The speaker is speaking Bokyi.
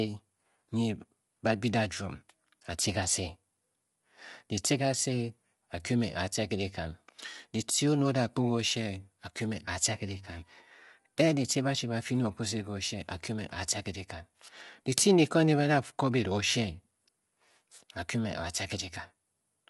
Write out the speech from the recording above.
nyi ba bi da jwom, atce kase ditce kase a kyu meaa tce ke dikan ditce oned o da kpu ke oshe a kyi mme a a tce ke dikan e-e ditce ba chi ba fyi ne okpuse ke oshe a-kyu mme a a tce ke dikan ditce ndu ko ndi ba da ko bira oshe a kyu me aa tce ke dikan